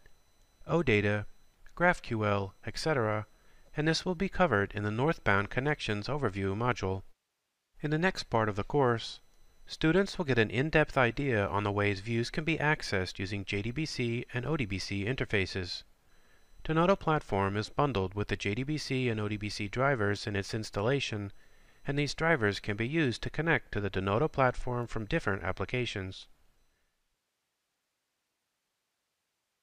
OData, GraphQL, etc., and this will be covered in the Northbound Connections Overview module. In the next part of the course, Students will get an in-depth idea on the ways views can be accessed using JDBC and ODBC interfaces. Denodo Platform is bundled with the JDBC and ODBC drivers in its installation, and these drivers can be used to connect to the Denodo platform from different applications. The link to the training material is highlighted in the slide.